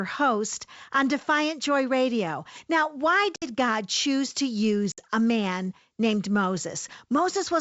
host on Defiant Joy Radio. Now, why did God choose to use a man named Moses? Moses was